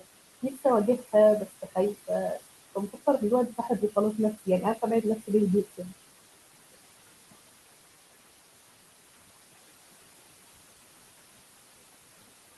نفسي اواجهها بس خايفه فبفكر بالواد ساحب وخلاص نفسي يعني عارفه ابعد نفسي بهدوء كده